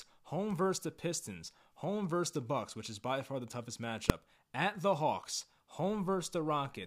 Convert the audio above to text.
home versus the Pistons, home versus the Bucks, which is by far the toughest matchup, at the Hawks, home versus the Rockets,